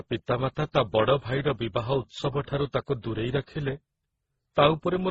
ପିତାମାତା ତା' ବଡ଼ ଭାଇର ବିବାହ ଉତ୍ସବଠାରୁ ତାକୁ ଦୂରେଇ ରଖିଲେ, ତା' ଉପରେ